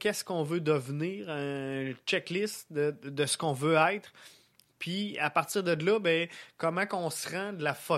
qu'est-ce qu'on veut devenir, un checklist de, de ce qu'on veut être. Puis à partir de là, ben, comment qu'on se rend de la